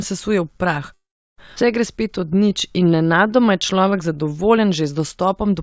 sesuje v prah, vse gre spet od nič in nenadoma je človek zadovoljen že z dostopom do